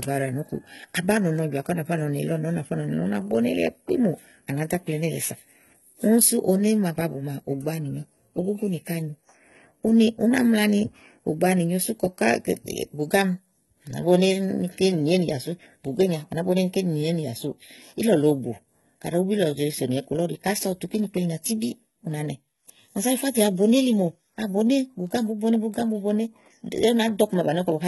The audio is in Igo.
ba ɖà nɔ kuù. àba nɔ̀ɔ ɔnɔ bìà ká ú nàfá nɔ̀ɔ ni elí ɔwɔ nɔ, ú nà fá nɔ̀ɔ ni elí ɔwɔ nɔ ú nàá boné liwɛ kpíìmù à nàá ɖo ákple nélèe sà úni oné màa ba bù màa ùgbàanì nyòo ugúgúnì kà nyo. úni ú ná mla ni ùgbàanì nyòo sú kɔ òó bu bu ílɔ̀lèe sònìà iku lɔ ɔ̀ɖì kása ɔwɔ kínìyilì kpelinìà tìbì ú nàá nɛ bà zá yifá tè abòoné limó abòoné bù go ámi bùú bone bu go ámi bùú boné ú nàá do ɔku ma bà nɔ nikɔ bu há